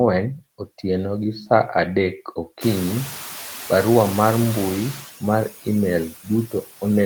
ang'wen otieno gi saa adek okinyi barua mar mbui mar email duto onego